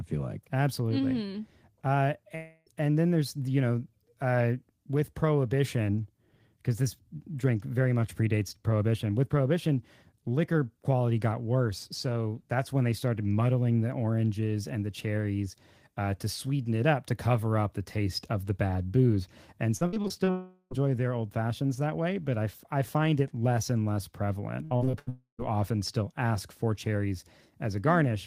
feel like. Absolutely. Mm-hmm. Uh, and then there's you know uh, with prohibition, because this drink very much predates prohibition, with prohibition, liquor quality got worse. So that's when they started muddling the oranges and the cherries uh, to sweeten it up, to cover up the taste of the bad booze. And some people still enjoy their old fashions that way, but I, f- I find it less and less prevalent, although people often still ask for cherries as a garnish